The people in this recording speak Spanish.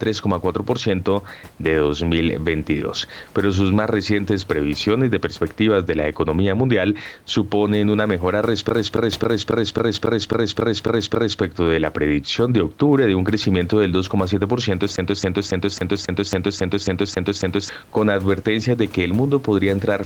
3,4% de 2022. Pero sus más recientes previsiones de perspectivas de la economía mundial suponen una mejora respecto de la predicción de octubre de un crecimiento del 2,7% este con advertencias de que el mundo podría entrar